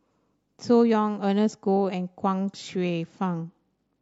Zhu Hong Ernest Goh and Chuang Hsueh Fang